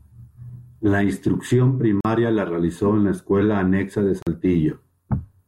La instrucción primaria la realizó en la escuela Anexa de Saltillo.